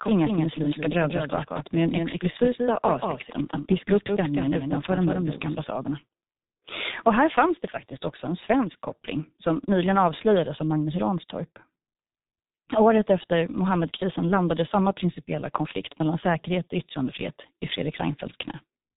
kopplingar till Muslimska brödraskapet med den explicita avsikten att piska upp stämningen utanför de nordiska ambassaderna. Och här fanns det faktiskt också en svensk koppling som nyligen avslöjades av Magnus Ranstorp. Året efter Mohammedkrisen landade samma principiella konflikt mellan säkerhet och yttrandefrihet i Fredrik Reinfeldts knä.